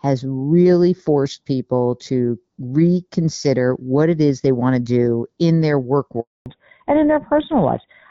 has really forced people to reconsider what it is they want to do in their work world and in their personal lives.